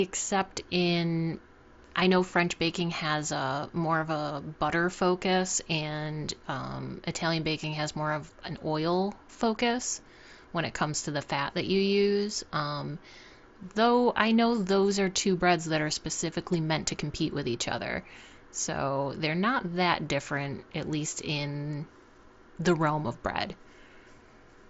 except in I know French baking has a more of a butter focus, and um, Italian baking has more of an oil focus when it comes to the fat that you use. Um, Though I know those are two breads that are specifically meant to compete with each other. So they're not that different, at least in the realm of bread.